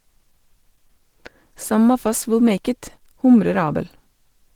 - «Some of us will make it», humrer Abel.